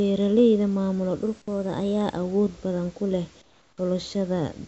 Beeraleyda maamula dhulkooda ayaa awood badan ku leh xulashada